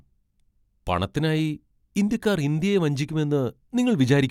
പണത്തിനായി ഇന്ത്യക്കാർ ഇന്ത്യയെ വഞ്ചിക്കുമെന്ന് നിങ്ങൾ വിചാരിക്കുന്നുണ്ടോ